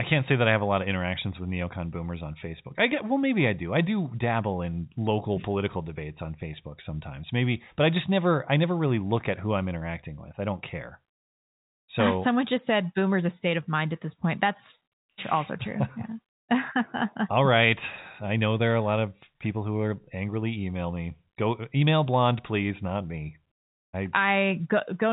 I can't say that I have a lot of interactions with neocon boomers on Facebook. I get well, maybe I do. I do dabble in local political debates on Facebook sometimes, maybe, but I just never, I never really look at who I'm interacting with. I don't care. So uh, someone just said boomer's a state of mind at this point. That's also true. Yeah. All right. I know there are a lot of people who are angrily email me. Go email blonde, please, not me. I, I go, go